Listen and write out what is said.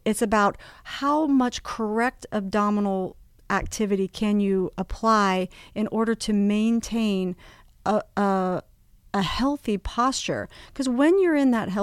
it's about how much correct abdominal activity can you apply in order to maintain a, a, a healthy posture. Because when you're in that